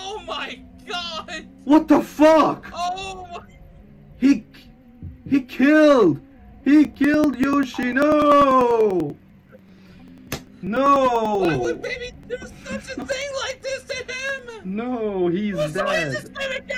Oh my god! What the fuck? Oh my... He he killed! He killed Yoshi! No! No! Why would Baby do such a thing like this to him? No, he's What's dead. What's the way this character